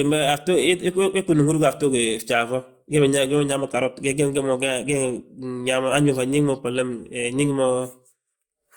be, uu ggidi nhúri gi a ftuugi fjaa fo, gi ma binyaa bo garot, han ño ndi gi mo ngi borobilem, he ndi ngí mo